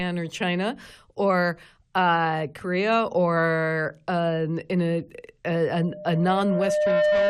or China or uh, Korea or um, in a, a, a non-Western